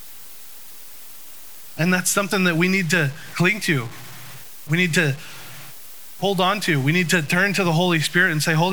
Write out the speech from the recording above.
And that's something that we need to cling to. We need to hold on to. We need to turn to the Holy Spirit and say, Holy